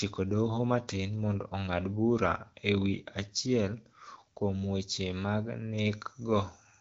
doho matin mondo ong'ad bura e wi achiel kuom weche mag nek go